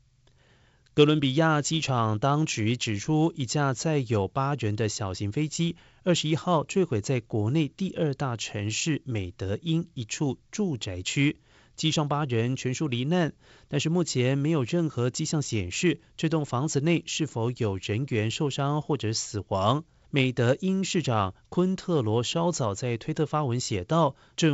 哥伦比亚机场当局指出，一架载有八人的小型飞机二十一号坠毁在国内第二大城市美德英一处住宅区，机上八人全数罹难。但是目前没有任何迹象显示这栋房子内是否有人员受伤或者死亡。美德英市长昆特罗稍早在推特发文写道：“政